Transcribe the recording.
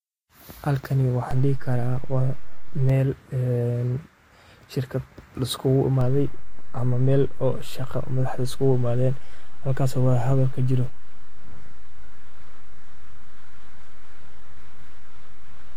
Shirarka wasiirrada waa kulan muhiim ah oo ay ka qayb galaan madaxda wasaaradaha kala duwan ee dowladda, kuwaas oo looga hadlayo arrimaha istiraatiijiga ah ee dalka, qorsheynta horumarinta, iyo xallinta dhibaatooyinka waaweyn ee bulshada. Inta badan shirarkani waxay diiradda saaraan sidii loo horumarin lahaa adeegyada bulshada sida caafimaadka, waxbarashada.